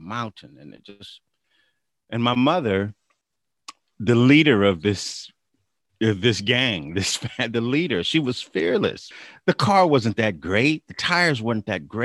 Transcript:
mountain and it just and my mother the leader of this uh, this gang, this the leader. She was fearless. The car wasn't that great. The tires weren't that